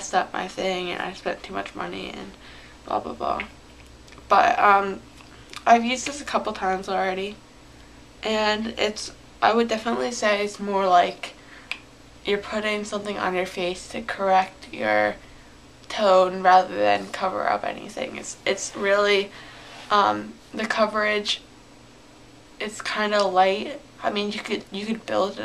up my thing and I spent too much money and blah blah blah. But um, I've used this a couple times already. And it's, I would definitely say it's more like you're putting something on your face to correct your tone rather than cover up anything. It's, it's really, um, the coverage It's kind of light. I mean, you could, you could build it